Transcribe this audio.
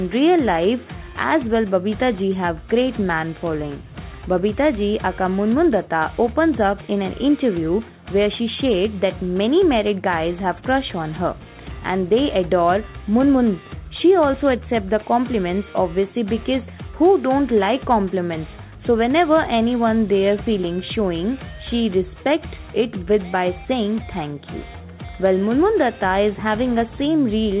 in real life, as well Babita ji have great man following. Babita ji aka Munmun Dutta opens up in an interview where she shared that many married guys have crush on her and they adore Munmun. She also accept the compliments obviously because who don't like compliments. So whenever anyone there feeling showing, she respect it with by saying thank you. Well, Munmun Dutta is having a same reel